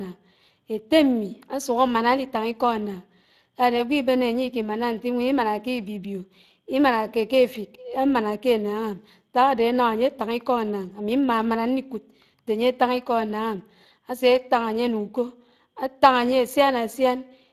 ánááñ. Éttèmi ásúk ámáná áli táñ íkò ánááñ sádé ágwó ibéné ányé ikimán ántiwén, imánáké k'ibibió, ímánéké k'éfik ámáná ké ánááñm, ñták ádé ánám ányé átáñ íkó ánáán, ámi mmámáná ñnikúd ñté ányé tán̄ ikò ánááñm, ásé átáñ ányé nú úkó, átáñ ásián ásián,